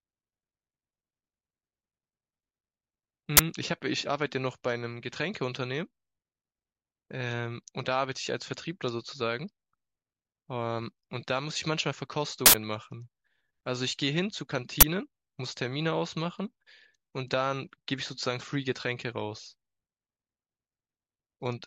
Hm, Ich hab, ich arbeite ja noch bei einem Getränkeunternehmen. Ähm, und da arbeite ich als Vertriebler sozusagen. Ähm, und da muss ich manchmal Verkostungen machen. Also ich gehe hin zu Kantinen, muss Termine ausmachen und dann gebe ich sozusagen Free Getränke raus. Und